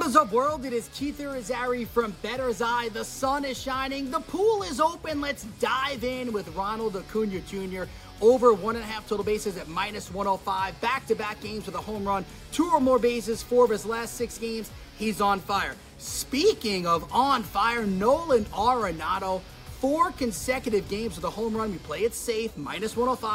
is up, world? It is Keith Irizarry from Bettor's Eye. The sun is shining, the pool is open. Let's dive in with Ronald Acuna Jr. Over one and a half total bases at minus 105. Back to back games with a home run, two or more bases, four of his last six games. He's on fire. Speaking of on fire, Nolan Arenado, four consecutive games with a home run. We play it safe, minus 105,